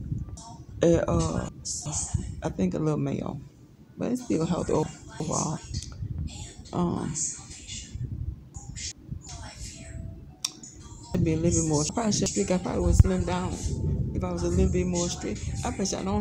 it. And, uh, I think a little mayo, but it's still healthy overall. Um, I probably should be a little bit more strict. I probably would slim down if I was a little bit more strict. I bet y'all don't